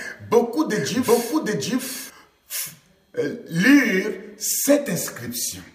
beaucoup de Juifs euh, lurent cette inscription.